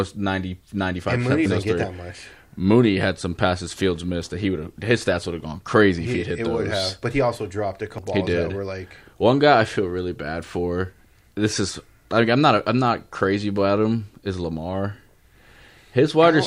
95 percent. Mooney doesn't get that much. Mooney had some passes Fields missed that he would have his stats would have gone crazy if he had hit it those. Would have, but he also dropped a couple balls he did. that were like one guy I feel really bad for. This is I mean, I'm not I'm not crazy about him is Lamar his wide